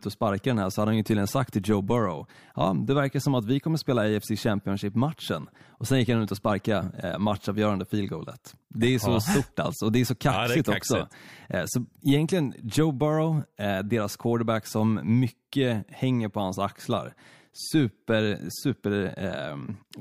och sparka den här så hade han ju tydligen sagt till Joe Burrow, ja det verkar som att vi kommer spela AFC Championship-matchen och sen gick han ut och sparkade eh, matchavgörande field goalet. Det är så ja. stort alltså och det är så kaxigt, ja, är kaxigt, också. Eh, så egentligen Joe Burrow, eh, deras quarterback som mycket hänger på hans axlar. Super, super eh,